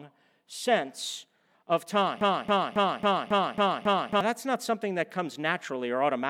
sense of time. that's not something that comes naturally or